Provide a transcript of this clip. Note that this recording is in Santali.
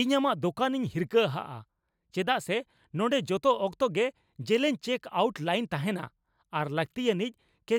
ᱤᱧ ᱟᱢᱟᱜ ᱫᱳᱠᱟᱱ ᱤᱧ ᱦᱤᱠᱷᱟᱹ ᱦᱟᱜᱼᱟ ᱪᱮᱫᱟᱜ ᱥᱮ ᱱᱚᱸᱰᱮ ᱡᱚᱛᱚ ᱚᱠᱛᱚ ᱜᱮ ᱡᱮᱞᱮᱧ ᱪᱮᱠ ᱟᱣᱩᱴ ᱞᱟᱭᱤᱱ ᱛᱟᱦᱮᱱᱟ ᱟᱨ ᱞᱟᱹᱠᱛᱤᱭᱟᱱᱤᱡ